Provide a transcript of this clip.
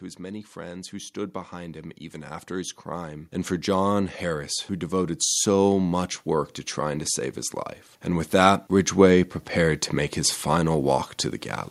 his many friends who stood behind him even after his crime, and for John Harris, who devoted so much work to trying to save his life life, and with that, Ridgeway prepared to make his final walk to the